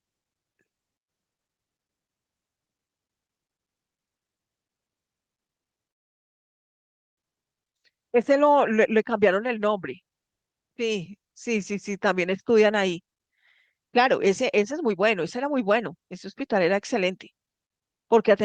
ese lo, le le cambiaron el nombre Sí, sí, sí, sí, también estudian ahí. Claro, ese, ese es muy bueno, ese era muy bueno, ese hospital era excelente, porque